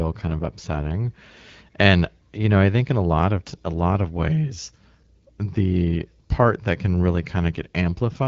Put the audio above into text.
feel kind of upsetting. And you know, I think in a lot of t- a lot of ways the part that can really kind of get amplified